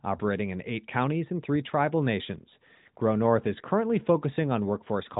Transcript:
operating in eight counties and three tribal nations. Grow North is currently focusing on workforce